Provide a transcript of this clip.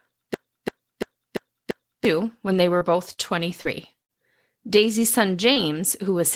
The when they were both 23. Daisy's son James, who was